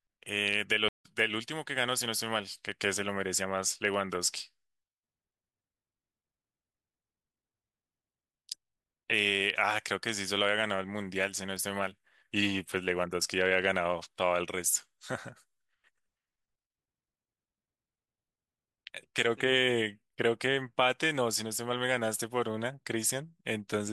eh, de los, del último que ganó, si no estoy mal, que, que se lo merecía más Lewandowski. Eh, ah, creo que sí, solo había ganado el Mundial, si no estoy mal, y pues Lewandowski ya había ganado todo el resto. Creo que, creo que empate, no, si no estoy mal me ganaste por una, Cristian. Entonces